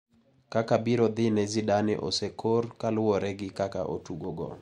Kaka birodhine Zidane osekor kaluwore gi kaka otugogo.